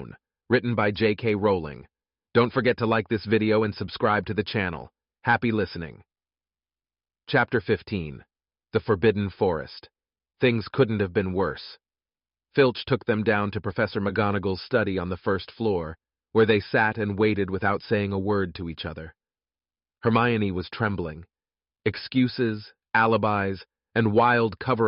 written by J.K. Rowling. Don't forget to like this video and subscribe to the channel. Happy listening. Chapter 15 The Forbidden Forest. Things couldn't have been worse. Filch took them down to Professor McGonagall's study on the first floor, where they sat and waited without saying a word to each other. Hermione was trembling. Excuses, alibis, and wild cover